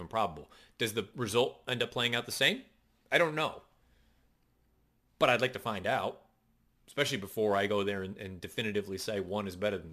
improbable. Does the result end up playing out the same? I don't know. But I'd like to find out, especially before I go there and, and definitively say one is better than